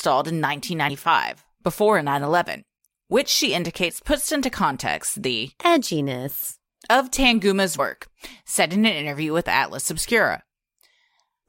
installed in 1995, before 9 11, which she indicates puts into context the edginess of Tanguma's work, said in an interview with Atlas Obscura.